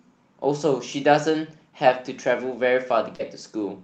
also she doesn't have to travel very far to get to school